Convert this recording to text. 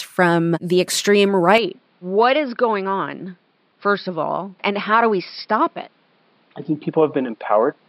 from the extreme right. What is going on, first of all, and how do we stop it? I think people have been empowered